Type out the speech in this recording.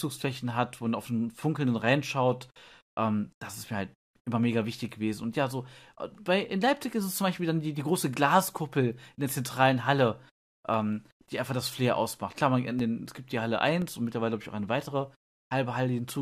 Rückzugsflächen hat, wo man auf den funkelnden reinschaut, ähm, das ist mir halt immer mega wichtig gewesen. Und ja, so, äh, bei, in Leipzig ist es zum Beispiel dann die, die große Glaskuppel in der zentralen Halle, ähm, die einfach das Flair ausmacht. Klar, man, den, es gibt die Halle 1 und mittlerweile, habe ich, auch eine weitere halbe Halle